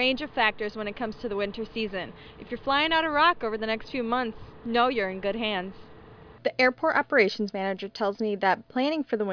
range of factors when it comes to the winter season. If you're flying out of ROC over the next few months, know you're in good hands. The airport operations manager tells me that planning for the